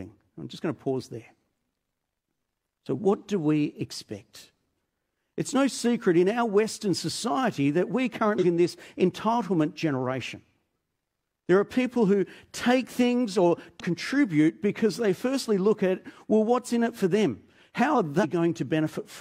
I'm just going to pause there. So, what do we expect? It's no secret in our Western society that we currently in this entitlement generation. There are people who take things or contribute because they firstly look at, well, what's in it for them? How are they going to benefit